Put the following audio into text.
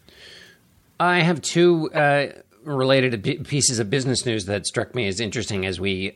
I have two uh, related pieces of business news that struck me as interesting as we